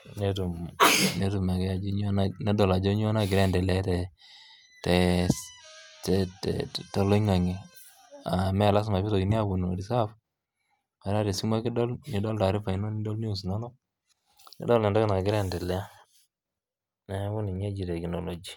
nedol ajo inyoo nagira aiendelea te loing'ang'e aa mee lasima peitokini aaponu reserve metaa te esimu ake idol, nidol taarifa ino nidol news inono, nidol entoki angira aiendelea, naaku inye eji technology